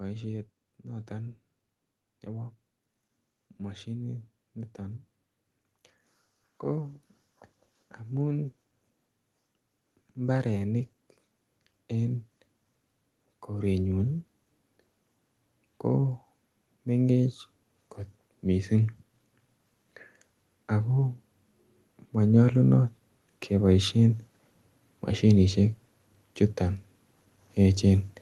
boisiet notoon nebo mashiniit nitoon ko amuun mbarenik eng korenyuun ko mengech missing ako manyalunaat kebaisheen mashinisheek chutoon eecheen